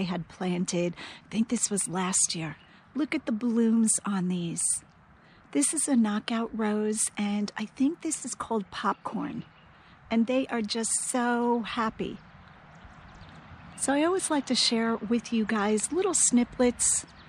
had planted. I think this was last year. Look at the blooms on these. This is a knockout rose, and I think this is called popcorn. And they are just so happy. So I always like to share with you guys little snippets